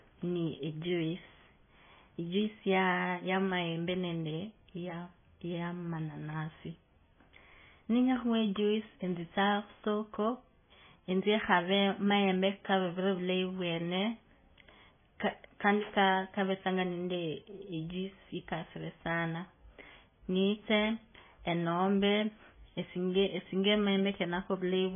echuisi, echuisi yaa maembo nende mananasi, nininya khunywa echuisi. Etsitsanga khusoko ekhave maembe karovire vulayi vwene. Kavetsanga nende echuisi nitse onom esinge maembe keneko